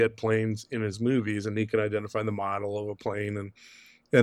had planes in his movies, and he can identify the model of a plane and and